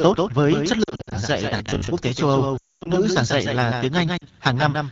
lượng tốt với chất lượng giảng dạy đạt chuẩn quốc tế châu Âu. Ngôn ngữ giảng dạy là tiếng Anh. Hàng năm,